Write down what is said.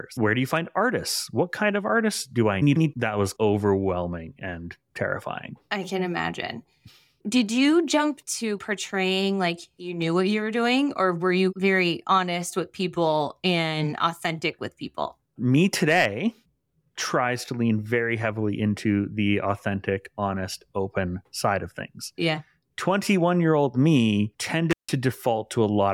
Where do you find artists? What kind of artists do I need? That was overwhelming and terrifying. I can imagine. Did you jump to portraying like you knew what you were doing, or were you very honest with people and authentic with people? Me today tries to lean very heavily into the authentic, honest, open side of things. Yeah. 21 year old me tended to default to a lot